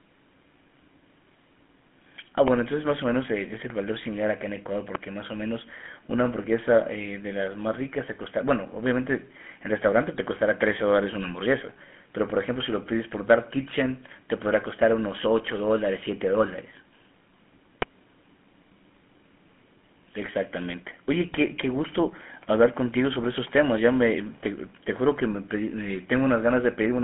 Ah, bueno, entonces más o menos eh, es el valor similar acá en Ecuador, porque más o menos una hamburguesa eh, de las más ricas te costará, bueno, obviamente en restaurante te costará 13 dólares una hamburguesa, pero por ejemplo si lo pides por Dark Kitchen te podrá costar unos 8 dólares, 7 dólares. Exactamente. Oye, qué, qué gusto hablar contigo sobre esos temas. Ya me, te, te juro que me, pedí- me- tengo unas ganas de pedir una